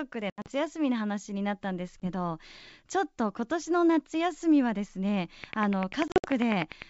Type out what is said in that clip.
族で夏休みの話になったんですけど、ちょっと今年の夏休みはですね、あの、家族で、